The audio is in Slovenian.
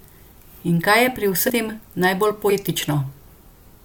In kaj je pri vsem tem najbolj poetično?